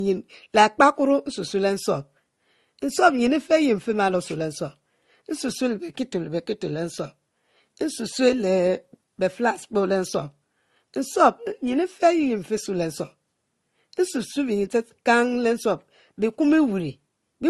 binyin le akpakuro nsusue le nsuom, nsuom yin e'fe ayi mfimalo osuo le nsuom nsusue le bekito le bekito nsusue, nsusue be blouse kpoo le nsuom, nsuom nyin e'fe ayi mfi sue le nsuom nsusue binyin kan le nsuom bikuom e'wan,